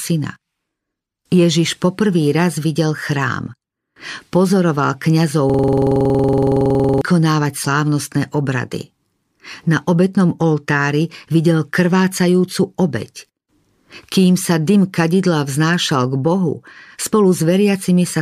syna. Ježiš poprvý raz videl chrám – pozoroval kňazov vykonávať slávnostné obrady. Na obetnom oltári videl krvácajúcu obeď. Kým sa dym kadidla vznášal k Bohu, spolu s veriacimi sa